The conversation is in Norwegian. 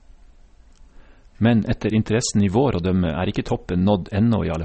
Men etter interessen i vår å dømme er ikke toppen nådd ennå i alle